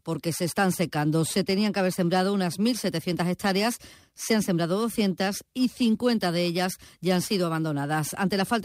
porque se están secando. Se tenían que haber sembrado unas 1.700 hectáreas, se han sembrado 200 y 50 de ellas ya han sido abandonadas. Ante la falta